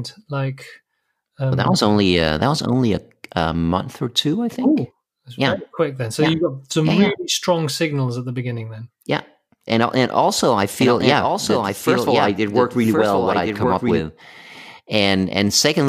like, um, that was only a uh, that was only a, a, month or two, I think. Ooh, yeah, quick then. So yeah. you got some yeah, really yeah. strong signals at the beginning, then. Yeah, and and also I feel yeah. that first of all, I, it worked really well what I'd come up with, and and secondly,